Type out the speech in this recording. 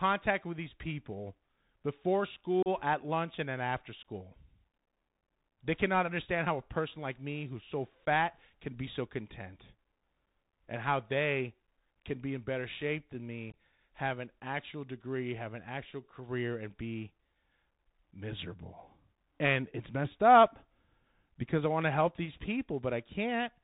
contact with these people before school, at lunch, and then after school. They cannot understand how a person like me, who's so fat, can be so content and how they can be in better shape than me have an actual degree, have an actual career, and be miserable. And it's messed up because I want to help these people, but I can't